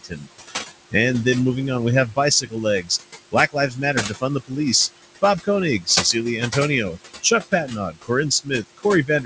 Heaton. And then moving on, we have Bicycle Legs, Black Lives Matter, Defund the Police, Bob Koenig, Cecilia Antonio, Chuck Patnod, Corinne Smith, Corey Vanderpool,